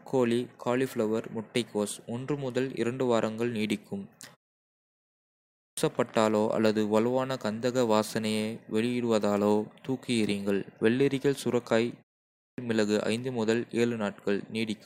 Broccoli, cauliflower, முட்டைக்கோஸ் வாரங்கள் நீடிக்கும். பூசப்பட்டாலோ அல்லது வலுவான கந்தக வாசனையை வெளியிடுவதாலோ தூக்கி எறியுங்கள். வெள்ளரிகள், சுரைக்காய், மிளகு: நாட்கள் நீடிக்கும்.